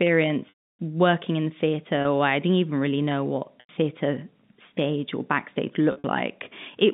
experience working in the theatre, or I didn't even really know what theatre stage or backstage looked like. It